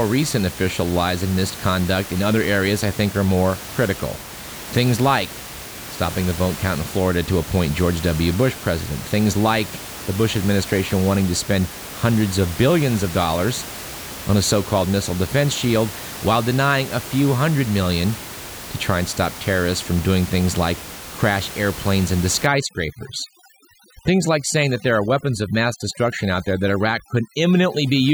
recent official lies and misconduct in other areas I think are more critical. Things like stopping the vote count in Florida to appoint George W. Bush president, things like the Bush administration wanting to spend hundreds of billions of dollars on a so called missile defense shield while denying a few hundred million to try and stop terrorists from doing things like crash airplanes into skyscrapers. Things like saying that there are weapons of mass destruction out there that Iraq could imminently be